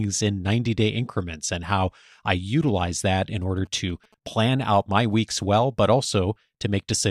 things in 90 day increments and how i utilize that in order to plan out my weeks well, but also to make